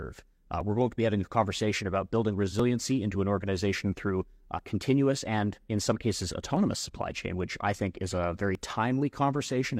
Uh, we're going to be having a conversation about building resiliency into an organization through a uh, continuous and, in some cases, autonomous supply chain, which I think is a very timely conversation